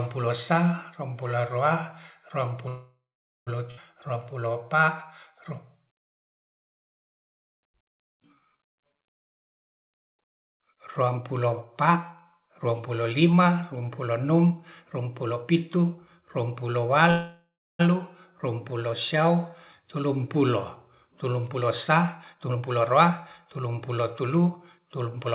rompulo sa, rompulo roa, rompulo rompulo pa, rompulo pa, rompulo lima, rompulo num, rompulo pitu, rompulo walu, rompulo siu, tulumpulo, tulumpulo sa, tulumpulo ra, tulumpulo tulu, tulumpulo